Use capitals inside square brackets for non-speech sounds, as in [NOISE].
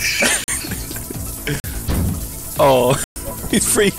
[LAUGHS] oh, he's free.